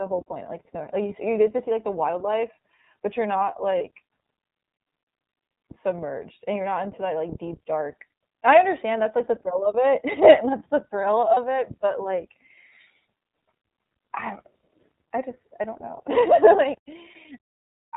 the whole point. Like snorkel, like you, you get to see like the wildlife, but you're not like submerged, and you're not into that like deep dark. I understand that's like the thrill of it. that's the thrill of it, but like I don't, I just I don't know. like